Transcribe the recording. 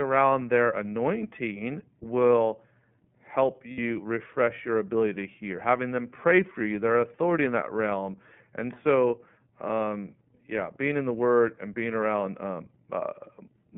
around their anointing will help you refresh your ability to hear. Having them pray for you, their authority in that realm, and so um, yeah, being in the Word and being around um, uh,